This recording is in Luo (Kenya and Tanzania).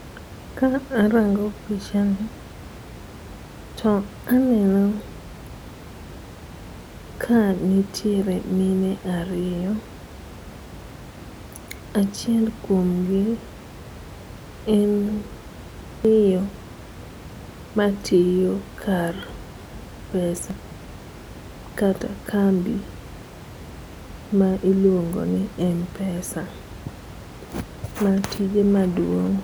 Ka arango pichani to aneno ka nitiere mine ariyo. Achiel kuom gi en miyo matiyo kar pesa kata kambi ma iluongo ni MPesa ma tije maduong'